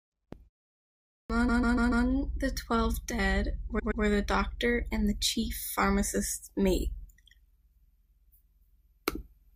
Among the twelve dead were the Doctor and the Chief Pharmacist's Mate.